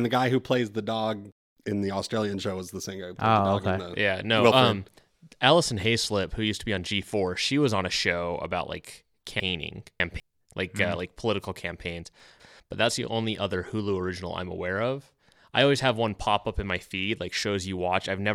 the guy who plays the dog in the Australian show is the same guy. Who played oh, the dog okay. The yeah, no. Wilfred. Um, Alison Haislip, who used to be on G4, she was on a show about like campaigning, like mm-hmm. uh, mm. like political campaigns. But that's the only other Hulu original I'm aware of. I always have one pop up in my feed, like shows you watch. I've never